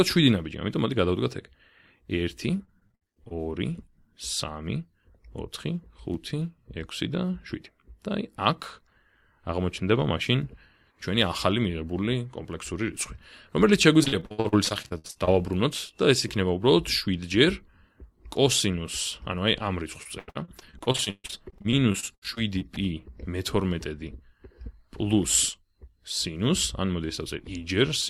7 ნაბიჯი, ამიტომ მოდი გადავდგათ ეგ. 1 2 3 4 5 6 6 და 7. და აი აქ აღმოჩნდება მაშინ ჩვენი ახალი მიღებული კომპლექსური რიცხვი, რომელიც შეგვიძლია პოლარული სახითაც დავაბრუნოთ და ეს იქნება უბრალოდ 7 ჯერ 1 2 3 4 cosinus, ანუ აი ამ რიცხვს წერ რა. cosinus -7π მე12-დი პლუს sinus, ან მოდი ეს ასე იჯერ